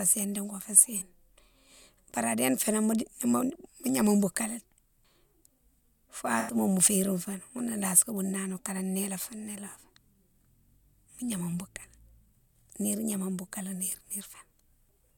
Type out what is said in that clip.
séne di go fé séne, bari adne fénan mo di, mo gnama boukalé fo watima mo férine foni ghounné ilasi bounani kalé néla fé, néla fé, mo gnama boukalé, nire gnama boukalé nire nire féni.